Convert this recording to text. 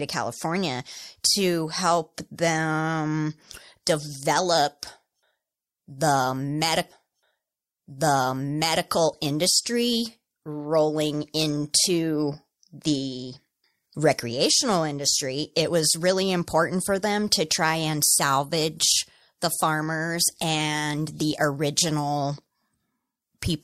of California to help them develop the medical industry rolling into the recreational industry, it was really important for them to try and salvage the farmers and the original people